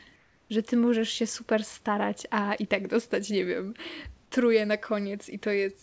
że ty możesz się super starać, a i tak dostać, nie wiem, truje na koniec i to jest